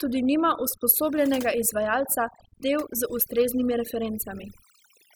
tudi nima usposobljenega izvajalca del z ustreznimi referencami.